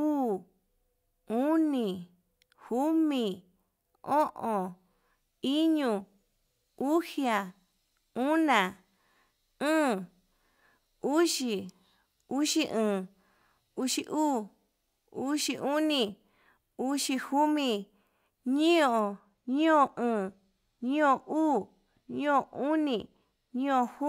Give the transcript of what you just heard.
uu, oni, komi, o'on, iño, uxia, ona, óón, uxi, uxi oon, uxi uu, uxi oni, uxo komi, ñeon, ñeon oo, ñeon uu, ñeon uni, ñeon